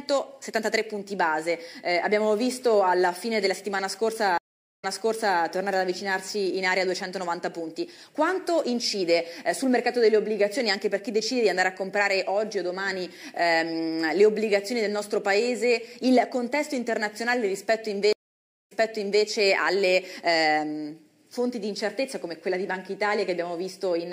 273 punti base. Eh, abbiamo visto alla fine della settimana scorsa tornare ad avvicinarsi in area 290 punti. Quanto incide eh, sul mercato delle obbligazioni, anche per chi decide di andare a comprare oggi o domani ehm, le obbligazioni del nostro Paese, il contesto internazionale rispetto invece alle... Ehm, fonti di incertezza come quella di Banca Italia che abbiamo visto in